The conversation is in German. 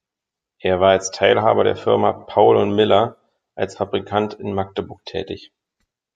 Er war als Teilhaber der Firma Paul und Miller als Fabrikant in Magdeburg tätig.